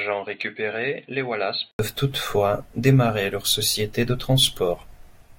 l'argent récupéré, les Wallace peuvent toutefois démarrer leur société de transport.